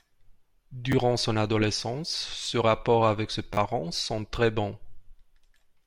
Durant son adolescence, ses rapports avec ses parents sont très bons.